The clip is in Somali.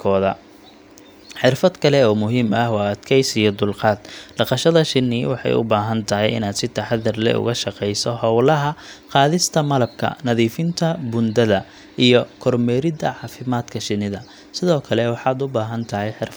Xirfad kale oo muhiim ah waa adkaysi iyo dulqaad. Dhaqashada shinni waxay u baahan tahay inaad si taxaddar leh uga shaqayso hawlaha sida qaadista malabka, nadiifinta buundada, iyo kormeeridda caafimaadka shinnida. Sidoo kale, waxaad u baahan tahay xirfado